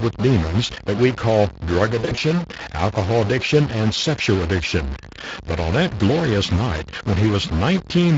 with demons that we call drug addiction, alcohol addiction, and sexual addiction. But on that glorious night, when he was 19